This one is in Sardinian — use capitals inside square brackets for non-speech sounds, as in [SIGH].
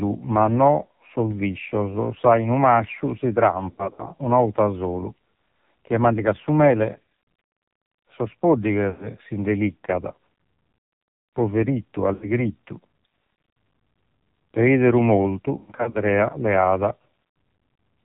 [HESITATION] sos viscios, s'ainu masciu si trampat una 'olta solu. Chie mandigat su mele sos poddighes sinde liccat, poverittu, allegrittu. Preideru mortu, cadrea leada,